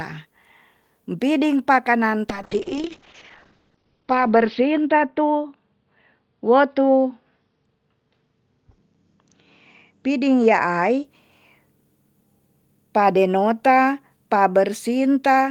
ta umpidibg pakanan ta tii pa bersin ta tu wo tu piding yaai pade nota pa bersin ta